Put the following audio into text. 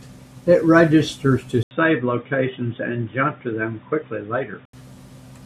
It registers to save locations and jump to them quickly later.